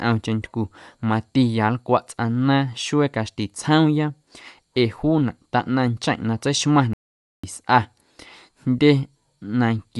ntꞌomcheⁿ ntycu mati ya nlcwaꞌ tsꞌaⁿ naaⁿ xuee caxti tsjoomya ee juunaꞌ taꞌnaⁿ ncheⁿꞌ na tseixmaⁿnaꞌ tisꞌa jndye nanquie